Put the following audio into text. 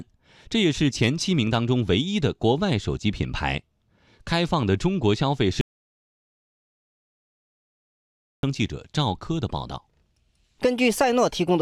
这也是前七名当中唯一的国外手机品牌。开放的中国消费市声记者赵珂的报道。根据赛诺提供的